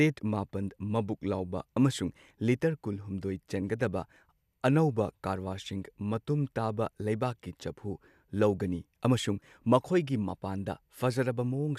ꯇꯔꯦꯠ ꯃꯥꯄꯟ ꯃꯕꯨꯛ ꯂꯥꯎꯕ ꯑꯃꯁꯨꯡ ꯂꯤꯇꯔ ꯀꯨꯟꯍꯨꯝꯗꯣꯢ ꯆꯟꯒꯗꯕ ꯑꯅꯧꯕ ꯀꯔꯋꯥꯁꯤꯡ ꯃꯇꯨꯝ ꯇꯥꯕ ꯂꯩꯕꯥꯛꯀꯤ ꯆꯐꯨ ꯂꯧꯒꯅꯤ ꯑꯃꯁꯨꯡ ꯃꯈꯣꯏꯒꯤ ꯃꯄꯥꯟꯗ ꯐꯖꯔꯕ